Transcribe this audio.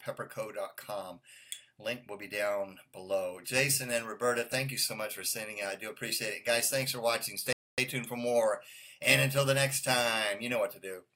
angrygoatpepperco.com. Link will be down below. Jason and Roberta, thank you so much for sending out. I do appreciate it. Guys, thanks for watching. Stay tuned for more. And until the next time, you know what to do.